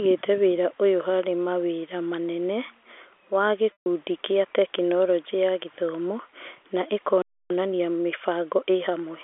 ĩigĩte wĩra ũyũ harĩ mawĩra manene wa gĩkundi kia Tekinoronjĩ ya Gĩthomo na ĩkonania mĩbango ĩhamwe.